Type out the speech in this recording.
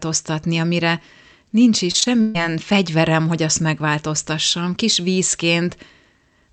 megváltoztatni, amire nincs is semmilyen fegyverem, hogy azt megváltoztassam, kis vízként